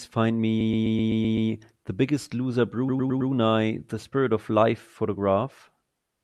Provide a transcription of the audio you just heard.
find me The Biggest Loser Brunei: The Spirit of Life photograph?